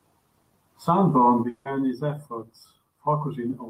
Sanborn began his efforts focusing on